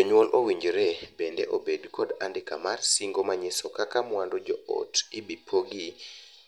Jonyuol owinjore bende obed kod andika mar singo manyiso kaka mwandu joot ibi pogi